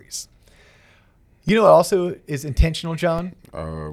You know what also is intentional, John? Uh,